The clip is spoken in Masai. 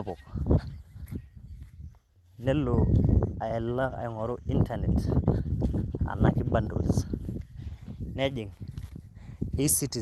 sapuk, nelo alo aing'oru Internet anake bundles. Nejing' e-citizen